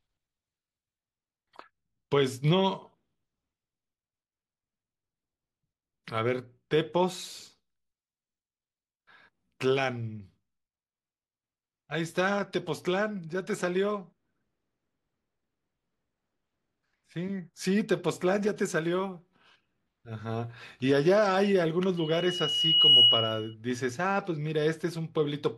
Pues no, a ver, Tepoztlán. Ahí está, Tepoztlán, ya te salió. Sí, sí, Tepoztlán ya te salió. Ajá. Y allá hay algunos lugares así como para, dices, ah, pues mira, este es un pueblito